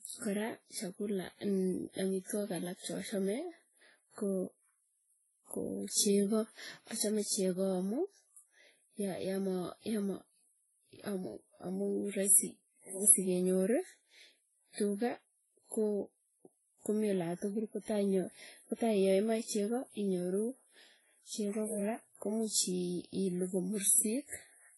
Kora chakula nn amitwok alak chachome koo ko chegoo achame chego amuu amuu raisi kenyorii, tuga koo komii olatugul kotai inyo kotai iyaimae chego inyoru. Chego kora komuuch ii iluu ko mursik